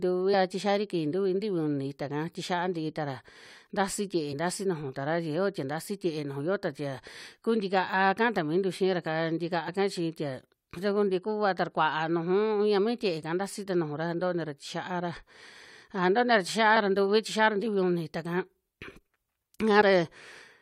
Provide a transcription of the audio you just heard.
ntuvia kiji tu nti uni ita'ka tixia ntii tara, ntasi tie ntasi nuju tara ya yoo tia ntasi tiee nuju, yo ta tia kuu ntika'a kaa ta mintu xira'ka ntika'a ka chi tie ta ku nti kuava tara, kuaa nuju ña mi tie'eka ntasi ta nujura ntonira tixiaara, aja ntonira tixiaa tara ntuvi tixiara ntivi uni ita'ka aja ta